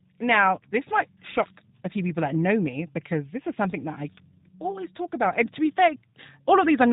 Now, this might shock a few people that know me because this is something that I always talk about. And to be fair, all of these are